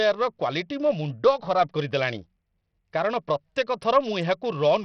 quality ମୋ ମୁଣ୍ଡ ଖରାପ କରିଦେଲାଣି, କାରଣ ପ୍ରତ୍ୟେକ ଥର ମୁଁ ଏହାକୁ ରନ୍